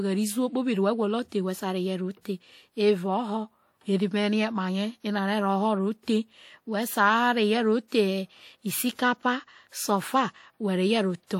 kpobi no we gwolo̱ re ye the we resa re ye the, evao oho eri kpaye ene̱ i̱ are yero the eri me rie kpaye. Mesa re ye ro the isikapa so fa were ye ro the